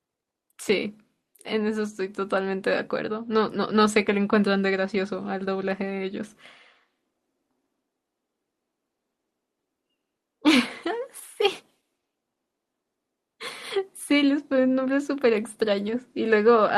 Sí, en eso estoy totalmente de acuerdo. No, no, no sé qué le encuentran de gracioso al doblaje de ellos. Sí, sí, les ponen nombres súper extraños. Y luego